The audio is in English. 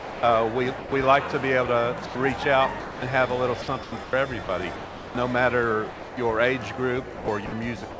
Uh, we, we like to be able to, reach out and have a little something for everybody, no matter your age group or your musical